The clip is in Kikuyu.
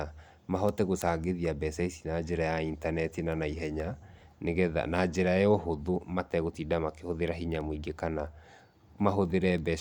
mahote gũcangithia mbeca ici na njĩra ya intaneti na naihenya, na njĩra ya ũhũthũ mategũtinda makĩhũthĩra hinya mũingĩ kana mahũthĩre mbeca